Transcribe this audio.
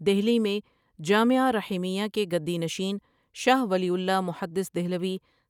دہلی میں جامعہ رحیمیہ کے گدی نشین شاہ ولی اللہ محدث دہلوی